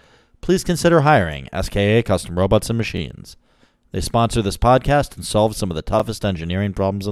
please consider hiring SKA Custom Robots and Machines. They sponsor this podcast and solve some of the toughest engineering problems in